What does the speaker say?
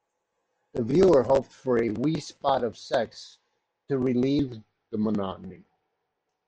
This viewer hoped for a wee spot of sex to relieve the monotony.